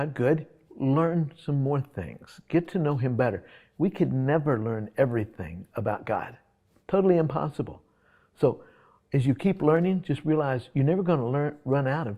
God, good. Learn some more things. Get to know Him better. We could never learn everything about God. Totally impossible. So, as you keep learning, just realize you're never going to learn, run out of